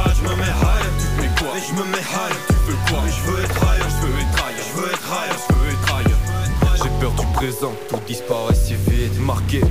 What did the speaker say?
je me mets high. Tu te mets quoi Et je me mets high. Tu fais quoi Je être ailleurs. Je veux être ailleurs. Je veux être ailleurs. Je être ailleurs peur du présent, tout disparaît si vite. Marqué